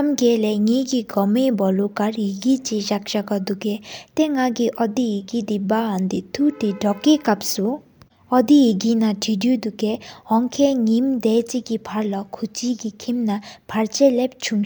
ཐོ་པ་དོ་ནམ་གྱ་ལ་ན་གི་ཀྱི་ཁིམ་གི། གོ་མི་བུ་ལུ་དཀར་ཧེ་གི་གཅིག་ཟག་ཟག་ཀོ་དུག། ཏཧ་ན་གི་ཨོ་དེ་ཧེ་གེ་དི་བ་ཧོན་དེ་གི། ཐུག་ཏེ་རྡོ་ཀི་ཀབ་སུ་ཨོ་དེ་ཧེ་གི་ན་ཐེའུ་དུག། ཧོང་མཁན་ཉི་མད་གལ་མོ་ཀུ་ཙི་ཀི་ཁིམ་ན། སྤར་ཆ་ལབ་ཟུན་ཆ་ཨིན་ཏེ་ན་གོ་དེ་དཀལ་མ་ཕོ།